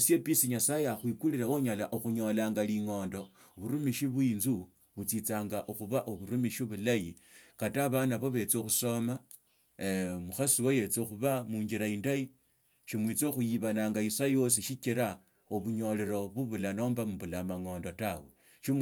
peace nyasaye akhukurine wa onyala okhunyelanga linyiondo burumishi bee inzu, butsisanga okhuba oburumishi bulahi, kata abana ba bitsakhusoma mukhasi wa yatiakhuba munjira indahi, si mwifsa thsibanga isaa yosi sichira obunyarero mubula nomba mbula amangi’anda tawi,